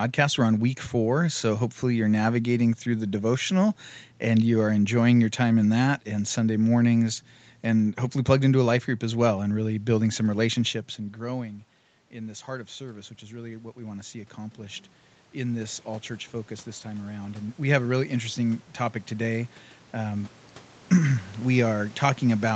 podcast. We're on week four, so hopefully you're navigating through the devotional and you are enjoying your time in that and Sunday mornings and hopefully plugged into a life group as well and really building some relationships and growing in this heart of service, which is really what we want to see accomplished in this all church focus this time around. And we have a really interesting topic today. Um, we are talking about